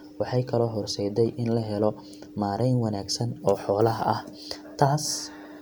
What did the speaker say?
waxay kaloo horseedday in la helo maarayn wanaagsan oo xoolaha ah taas